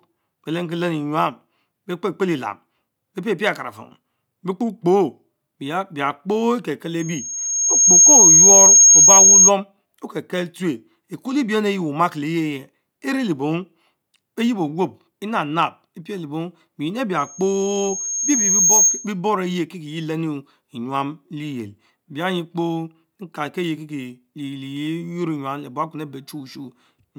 beh lenki lenny Enyamp bee Кракра ben piepien akarafon? bell Крикро? bia kpo ekekel ebie. Okpe to bal wulom okekel tsuen etanolebenu Eyes omakie leve the enne lebong, bayiebo owop enab nab beh lebong benyin ebir kpo brebie bee boroyen kie kie reny emysam recipiel, binh- nyie apo nitalkieyi kie lepel elieyen kynor lenyam lee buakuen abee béy chn usunu